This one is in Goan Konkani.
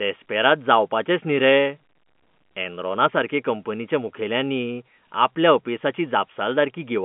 देस्पेराद जावपाचेंच न्ही रे, एनरॉनासारके कंपनीच्या मुखेल्यांनी आपल्या अपेसाची जापसालदारकी